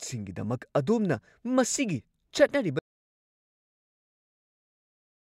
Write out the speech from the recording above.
ꯄꯣꯠꯁꯤꯡꯒꯤꯗꯃꯛ ꯑꯗꯣꯝꯅ ꯃꯁꯤꯒꯤ ꯆꯠꯅꯔꯤꯕ